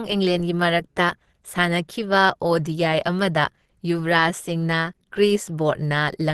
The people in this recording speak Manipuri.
ꯏꯪꯂꯦꯟꯒꯤ ꯃꯔꯛꯇ ꯁꯥꯟꯅꯈꯤꯕ ꯑꯣ.ꯗꯤ.ꯑꯥꯏ. ꯑꯃꯗ ꯌꯨꯕꯔꯥꯖ ꯁꯤꯡꯅ ꯀ꯭ꯔꯤꯁ ꯕ꯭ꯔꯣꯗꯅ